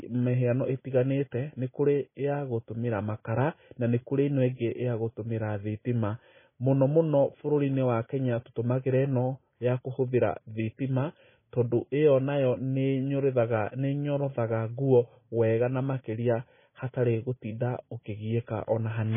mĩhiano ĩtiganĩte, nĩ kũrĩ ya gũtũmĩra makara na nĩkũrĩ ĩno ĩngĩ ya gũtũmĩra thitima. Mũno mũno bũrũri-inĩ wa Kenya tũtũmagĩra ĩno ya kũhũthĩra thitima tondũ ĩyo nayo nĩnyorothaga, nĩĩnyorothaga nguo wega na makĩria hatarĩ gũtinda ũkĩgiĩka ona